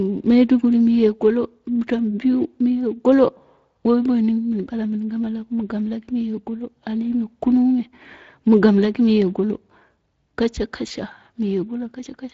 maiduguri mɨye golo mɨ tam biu, mɨye golo woi bonini ɓala woi mɨn gamau mɨ gam laki mɨye golo alii me kunung me mɨ gam laki mɨye golo, kashakasha mɨye golo kashakasha,